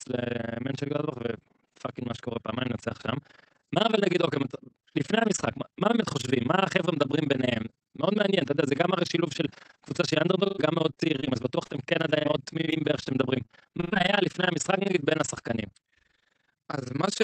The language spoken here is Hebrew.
למנשל גלדבך ופאקינג מה שקורה פעמיים נצח שם. מה אבל נגיד, אוקיי, לפני המשחק, מה, מה באמת חושבים? מה החבר'ה מדברים ביניהם? מאוד מעניין, אתה יודע, זה גם הרי שילוב של קבוצה שהיא אנדרדוג וגם מאוד צעירים, אז בטוח אתם כן עדיין מאוד תמימים באיך שאתם מדברים. מה היה לפני המשחק נגיד בין השחקנים? אז מה שיש